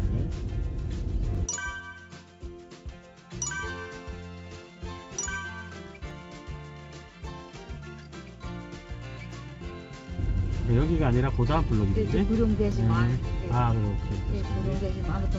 그 여기가 아니라 고 다음 블록이지? 구룡대시 마 네. 네. 아, 그렇게. 예, 구룡대시 마